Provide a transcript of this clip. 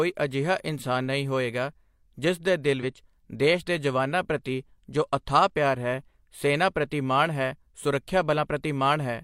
ਅਜਿਹਾ ਇਨਸਾਨ ਨਹੀਂ ਹੋਏਗਾ, ਜਿਸ ਦੇ ਦਿਲ ਵਿੱਚ ਦੇਸ਼ ਦੇ ਜਵਾਨਾਂ ਪ੍ਰਤੀ ਜੋ ਅਥਾਹ ਪਿਆਰ ਹੈ, ਸੈਨਾ ਪ੍ਰਤੀ ਮਾਣ ਹੈ, ਸੁਰੱਖਿਆ ਬਲਾਂ ਪ੍ਰਤੀ ਮਾਣ ਹੈ।